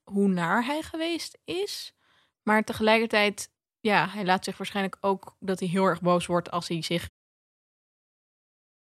hoe naar hij geweest is. Maar tegelijkertijd ja, hij laat zich waarschijnlijk ook dat hij heel erg boos wordt als hij zich realiseert dat Nathalie hem in het